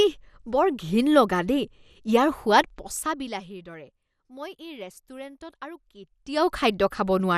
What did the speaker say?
বৰ ঘিণ লগা দেই! ইয়াৰ সোৱাদ পচা বিলাহীৰ দৰে, মই এই ৰেষ্টুৰেণ্টত আৰু কেতিয়াও খাদ্য খাব